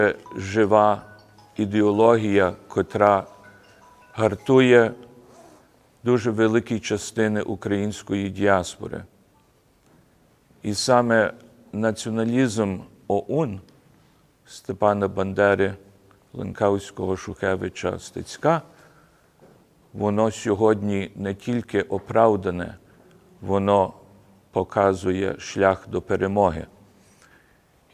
жива ідеологія, котра гартує дуже великі частини української діаспори. І саме націоналізм ОУН Степана Бандери. Ленкавського Шухевича Стецька, воно сьогодні не тільки оправдане, воно показує шлях до перемоги.